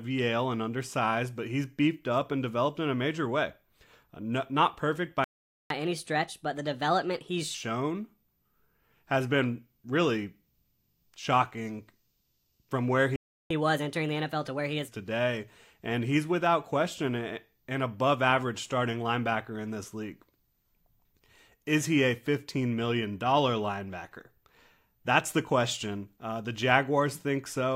Yale and undersized, but he's beefed up and developed in a major way. Uh, not perfect by any stretch, but the development he's shown has been really shocking from where he was entering the NFL to where he is today. And he's without question an above average starting linebacker in this league. Is he a $15 million linebacker? That's the question. Uh, the Jaguars think so.